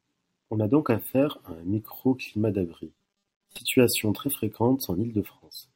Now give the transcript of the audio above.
On a donc affaire à un micro climat d'abri, situation très fréquente en Île-de-France.